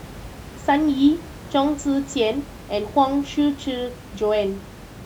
Sun Yee Chong Tze Chien and Huang Shiqi Joan